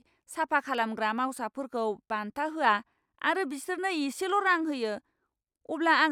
साफा खालामग्रा मावसाफोरखौ बान्था होआ आरो बिसोरनो एसेल'रां होयो अब्ला आं